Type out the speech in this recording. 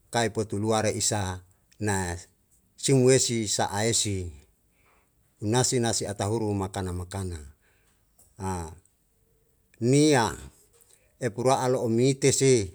kae potu lua re isa na sum wesi sa'a esi na si na si ata horu u makana makana niya e pura'a lo'o mite se